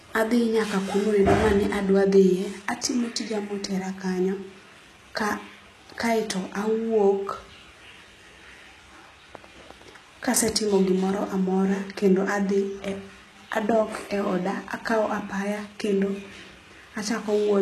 athi nyaka kuondegoende ma adwathie, atimo tija mo otera kanyo kaeto awuok ka asetimo gimoro amora kendo athi adok e oda akawo apaya kendo achoko wuoth